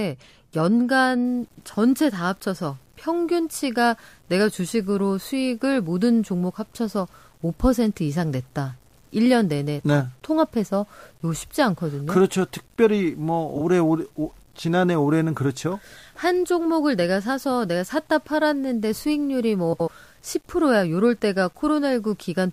연간 전체 다 합쳐서 평균치가 내가 주식으로 수익을 모든 종목 합쳐서 5% 이상 냈다. 1년 내내 네. 통합해서 요 쉽지 않거든요. 그렇죠. 특별히 뭐 올해 올해 오, 지난해 올해는 그렇죠. 한 종목을 내가 사서 내가 샀다 팔았는데 수익률이 뭐 10%야 요럴 때가 코로나19 기간